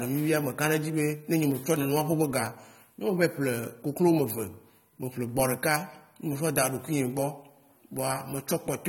ɖe nɛ mía me kaɖedzi be ne nye me tsɔ nene ma ƒe be ga ne me vɛ ƒle koklo me ve, me ƒle gbɔ̃ ɖeka ne me ƒe da ɖekui nye gbɔ kpɔa me tsɔ kpɔtɔea